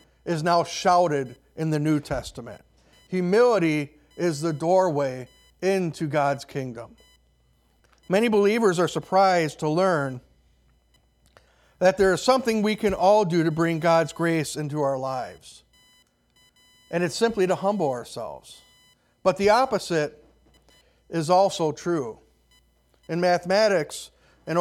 is now shouted in the New Testament. Humility is the doorway into God's kingdom. Many believers are surprised to learn that there is something we can all do to bring God's grace into our lives. And it's simply to humble ourselves. But the opposite is also true. In mathematics, in